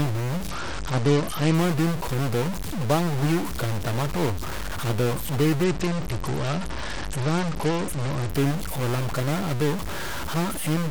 ᱦᱩᱸ᱾ ᱟᱫᱚ ᱟᱭᱢᱟ ᱫᱤᱱ ᱠᱷᱚᱱ ᱫᱚ ᱵᱟᱝ ᱦᱩᱭᱩᱜ ᱠᱟᱱ ᱛᱟᱢᱟ ᱛᱚ ᱾ ᱟᱫᱚ ᱵᱟᱹᱭ ᱵᱟᱹᱭᱛᱮᱢ ᱴᱷᱤᱠᱚᱜᱼᱟ ᱾ ᱨᱟᱱ ᱠᱚ ᱱᱚᱜᱼᱚᱭ ᱛᱩᱧ ᱚᱞᱟᱢ ᱠᱟᱱᱟ ᱟᱫᱚ ᱦᱟᱸᱜ ᱮᱢ